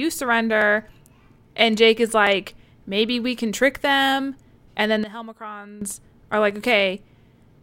surrender. And Jake is like, maybe we can trick them. And then the Helmacrons are like, okay,